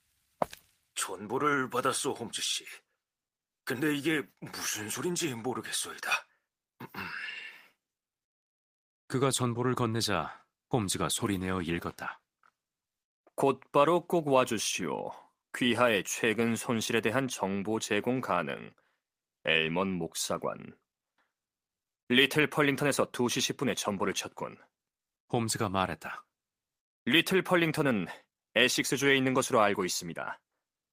안보를 받았소, 홈즈 씨. 근데 이게 무슨 소린지 모르겠소이다. 음. 그가 전보를 건네자 홈즈가 소리내어 읽었다. 곧바로 꼭 와주시오. 귀하의 최근 손실에 대한 정보 제공 가능. 엘먼 목사관. 리틀 펄링턴에서 2시 10분에 전보를 쳤군. 홈즈가 말했다. 리틀 펄링턴은 에식스주에 있는 것으로 알고 있습니다.